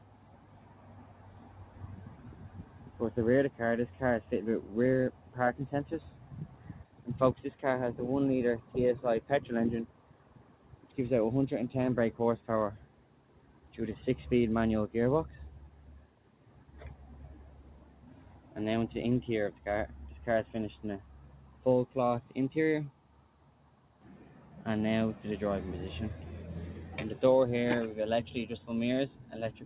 Whereas the rear of the car, this car is fitted with rear parking sensors. And folks, this car has the 1 litre TSI petrol engine, which gives out 110 brake horsepower due to 6-speed manual gearbox. And now into the interior of the car. This car is finished in a full cloth interior. And now to the driving position. And the door here, with electrically adjustable mirrors, electric